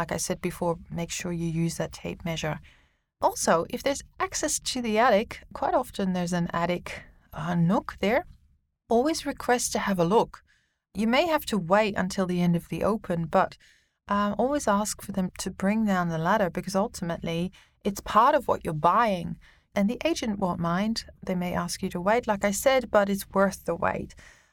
like I said before, make sure you use that tape measure. Also, if there's access to the attic, quite often there's an attic uh, nook there. Always request to have a look. You may have to wait until the end of the open, but um, always ask for them to bring down the ladder because ultimately it's part of what you're buying. And the agent won't mind. They may ask you to wait, like I said, but it's worth the wait.